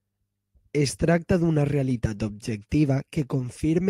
Es tracta d'una realitat objectiva que confirmen